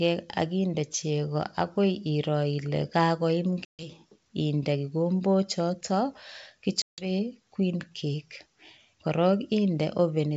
ak indo chego agoi iroo ile kagoyumge inde kigombok choto kichoben queen cakes koroo inde ovenit